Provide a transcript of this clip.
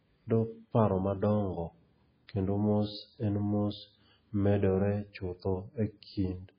paro madongo kendo mos en mos, medore chutho e kind